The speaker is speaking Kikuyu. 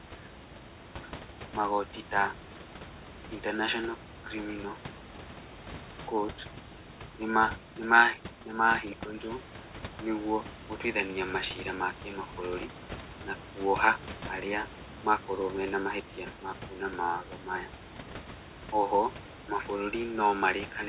Magoti ta, International Criminal Court, nĩmahingũrirũo nĩguo gũtuithania maciira ma kĩmabũrũri na kuoha arĩa makorwo marĩ na mahĩtia ma kuna mawatho maya. Oho, mabũrũri nomarĩkanĩre